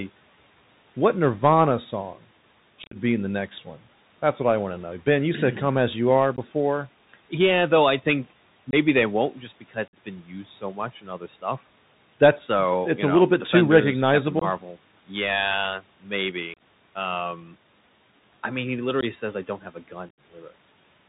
what Nirvana song should be in the next one? That's what I want to know. Ben, you said "Come as You Are" before. Yeah, though I think maybe they won't just because been used so much in other stuff. That's so. It's a know, little bit Defenders, too recognizable. Marvel. Yeah, maybe. Um, I mean, he literally says, "I don't have a gun" in the lyrics.